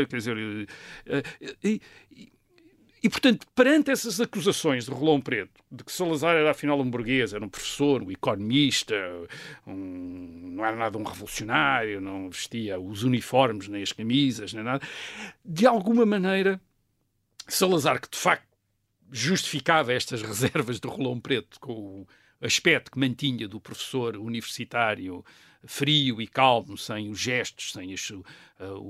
quer dizer... Uh, e, e, portanto, perante essas acusações de Rolão Preto, de que Salazar era afinal um burguês, era um professor, um economista, um, não era nada um revolucionário, não vestia os uniformes, nem as camisas, nem nada, de alguma maneira, Salazar, que de facto justificava estas reservas de Rolão Preto com o aspecto que mantinha do professor universitário frio e calmo, sem os gestos, sem este, uh, o